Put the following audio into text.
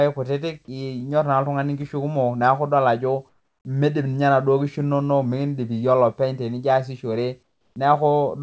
kutitik inyor ake ltungani inkishu kumok naaku idol ajo meidim ninye enaduo nkishu inono, mikiindip ninye iyie openye tinijo aasishore, naaku